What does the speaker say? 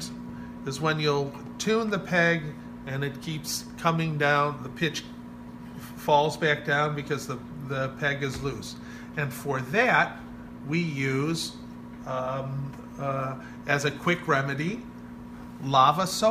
is when you'll tune the peg and it keeps coming down, the pitch falls back down because the, the peg is loose. And for that, we use um, uh, as a quick remedy, lava soap.